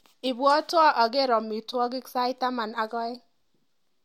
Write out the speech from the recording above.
Ibwatwa aker amigwogik sait taman ak aeng.